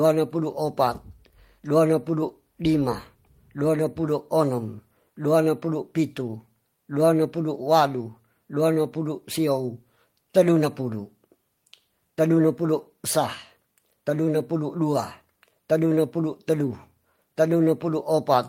nepudu opat dua nepudu dima dua nepudu onung dua nepudu pitu dua nepudu wadu dua nepudu siou tedu nepudu tedu nepudu esah tedu nepudu dua tedu nepudu tedu tedu nepudu opat